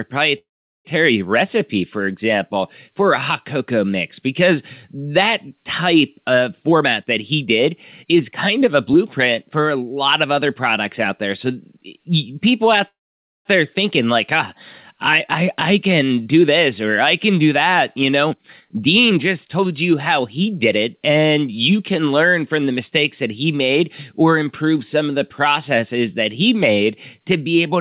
proprietary recipe, for example, for a hot cocoa mix, because that type of format that he did is kind of a blueprint for a lot of other products out there. So people out there thinking like, ah, I, I, I can do this or I can do that, you know, Dean just told you how he did it, and you can learn from the mistakes that he made or improve some of the processes that he made to be able